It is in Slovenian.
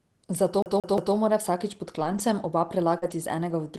Zato mora vsakič pod klancem oba prelagati iz enega v